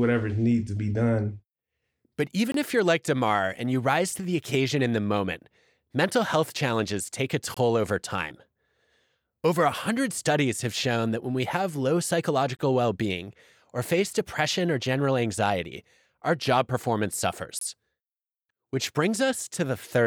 whatever needs to be done. But even if you're like DeMar and you rise to the occasion in the moment, mental health challenges take a toll over time. Over 100 studies have shown that when we have low psychological well being or face depression or general anxiety, our job performance suffers. Which brings us to the third